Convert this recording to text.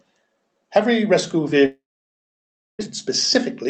Heavy rescue vehicles outfitted specifically